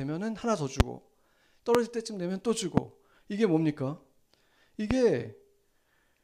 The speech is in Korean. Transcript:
되면은 하나 더 주고 떨어질 때쯤 되면 또 주고 이게 뭡니까? 이게